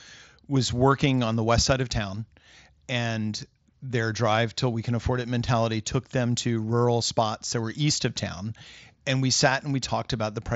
was working on the west side of town, and their drive till we can afford it mentality took them to rural spots that were east of town, and we sat and we talked about the